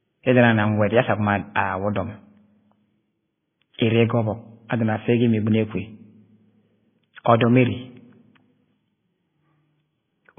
yẹ eda nang na nwed yẹ asa agomo awa ọdọm ere yẹ ga ọbọk ada ní afẹ ga imi igbɨn ekwe, ọdọm ere